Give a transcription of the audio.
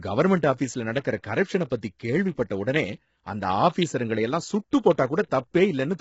government ஆஃபீஸ்ல நடக்கிற கரப்ஷன பத்தி கேள்விப்பட்ட உடனே அந்த ஆஃபீசருங்கள எல்லாம் சுட்டு போட்டா கூட தப்பே இல்லனு